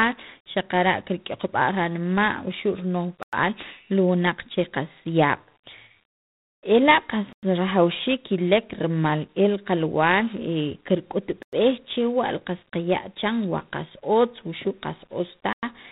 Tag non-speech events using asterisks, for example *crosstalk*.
xaqara' kik'iyoqb'a' ranma' wuxu' rino'jb'aal li wunaq che qas yaab' ela' qas rajawxiik kilek rimal el qalwaal *hesitation* kirk'utb'ej chewa' qas qaya' chiran wa qas otz wuxu' qas os taj